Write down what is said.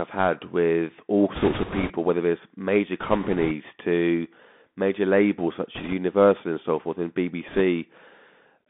I've had with all sorts of people, whether it's major companies to major labels such as Universal and so forth, and BBC